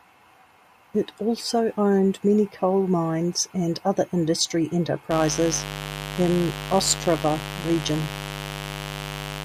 It also owned many coal mines and other industry enterprises in Ostrava region.